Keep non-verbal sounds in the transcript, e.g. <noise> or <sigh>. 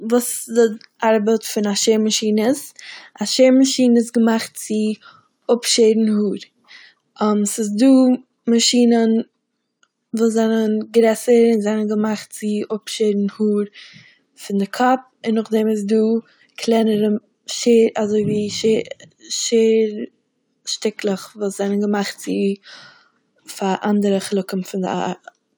וואס די ארבעט פון א שער מאשין איז. א שער מאשין איז געמאכט צו אפשערן האר. <hesitation> ס'איז דא מאשינען וואס זענען גרעסער און זענען געמאכט צו אפשערן האר פון די קאפ, און נאכדעם איז דא קלענערע מ- שער- אזויווי שער- שער... שטיקלעך וואס זענען געמאכט צו- פאר אנדערע חלקים פון די א-